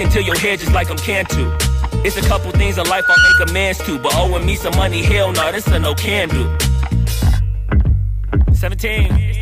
into your head just like I'm can do. It's a couple things in life I'll make amends to, but owing me some money, hell no, nah, this a no can do. 17.